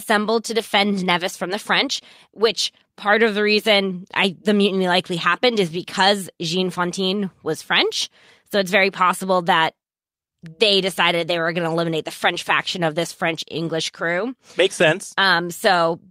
assembled to defend Nevis from the French, which part of the reason I, the mutiny likely happened is because Jean Fontaine was French. So it's very possible that they decided they were going to eliminate the French faction of this French English crew. Makes sense. Um, so